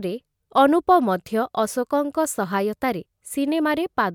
ଅନୁପ ମଧ୍ୟ ଅଶୋକଙ୍କ ସହାୟତାରେ ସିନେମାରେ